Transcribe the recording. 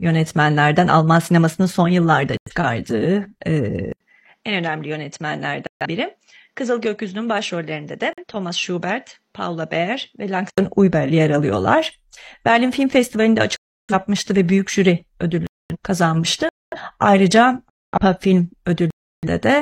yönetmenlerden Alman sinemasının son yıllarda çıkardığı e, en önemli yönetmenlerden biri. Kızıl Gökyüzü'nün başrollerinde de Thomas Schubert, Paula Beer ve Langston Uyberl yer alıyorlar. Berlin Film Festivali'nde açılışını yapmıştı ve Büyük Jüri ödülünü kazanmıştı. Ayrıca Avrupa Film Ödülleri'nde de